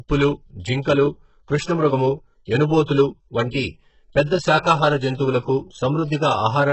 దుప్పులు, జింకలు, కృష్ణమృగము, ఎనుబోతులు వంటి పెద్ద శాకాహార జంతువులకు సమృద్ధిగా ఆహారాన్ని